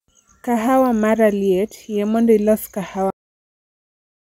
Kahawa mara liet yie mondo ilos kahawa